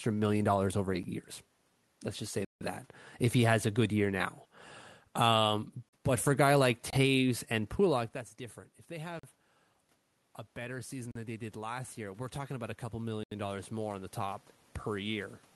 million dollars over eight years. Let's just say that if he has a good year now. Um, but for a guy like Toews and Pulock, that's different. If they have a better season than they did last year, we're talking about a couple million dollars more on the top per year for however